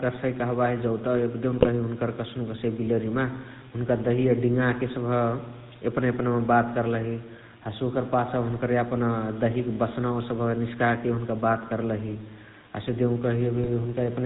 कर्साइ कहबाही जौत एबे देउनकही हुनुकर कस्नुक हसइ बिलरिमा हुन्का दहिया डिङाके सबह एपनही एपनही बात कर्लही । हसे ओकरा पाछा हुन्कर यापन दहिक बस्नावा सबह निस्काके हुन्का बात कर्लही । हसे देउकही एबे हुन्का एपनही